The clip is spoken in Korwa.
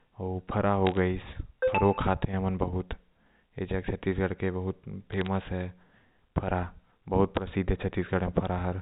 खाए म मजा आते।